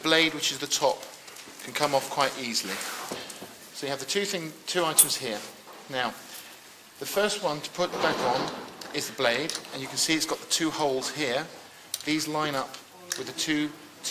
blade, which is the top, can come off quite easily. So you have the two, thing, two items here. Now, the first one to put back on is the blade, and you can see it's got the two holes here. These line up with the two